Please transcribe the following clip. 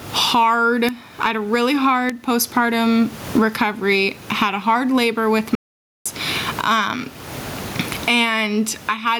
hard I had a really hard postpartum recovery, had a hard labor with Um and I had